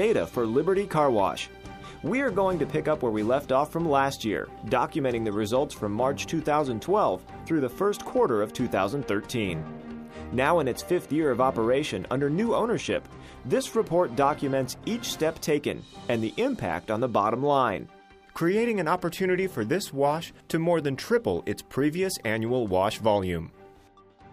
data for Liberty Car Wash. We are going to pick up where we left off from last year, documenting the results from March 2012 through the first quarter of 2013 now in its fifth year of operation under new ownership, this report documents each step taken and the impact on the bottom line, creating an opportunity for this wash to more than triple its previous annual wash volume.